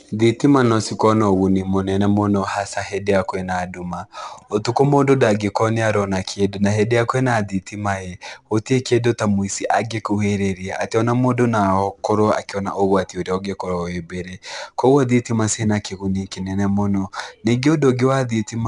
Thitima no cikorwo na ũguni mũnene mũno hasa hĩndĩ ĩrĩa kwĩna nduma. Ũtukũ mũndũ ndangĩkorwo nĩarona kĩndũ na hĩndĩ ĩrĩa kwĩna thitima-ĩ gũtirĩ kĩndũ ta mũici angĩkuhĩrĩria atĩ ona mũndũ no akorwo akĩona ũgwati ũrĩa ũngĩkorwo wĩ mbere, kuoguo thitima ciĩna kĩguni kĩnene mũno. Ningĩ ũndũ ũngĩ wa thitima-ĩ,